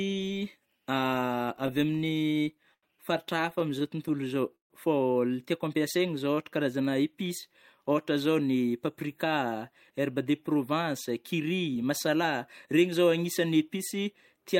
avy amin'ny faritra hafa am'zao tontolo zao fô le tiako ampiasaigny, zô ôhatra karazagna épices, ôhatra zao ny paprika, herbes de province, curry, massalà, regny zao agnisany épices